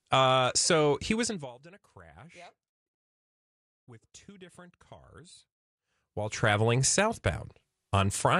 Uh, so he was involved in a crash yep. with two different cars while traveling southbound on Frying